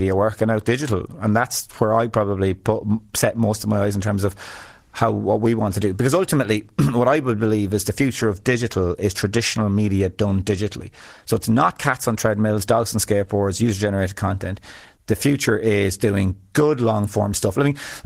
work and out digital. And that's where I probably put, set most of my eyes in terms of how what we want to do because ultimately what i would believe is the future of digital is traditional media done digitally so it's not cats on treadmills dogs on skateboards user generated content the future is doing good long form stuff. I mean,